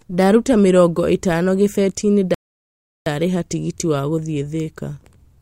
Ndaruta mĩrongo ĩtano gĩbeti-inĩ ndarĩha tigiti wa gũthiĩ Thĩka.